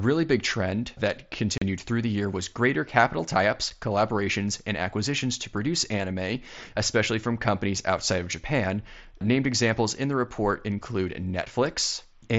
really big trend that continued through the year was greater capital tie ups, collaborations, and acquisitions to produce anime, especially from companies outside of Japan. Named examples in the report include Netflix,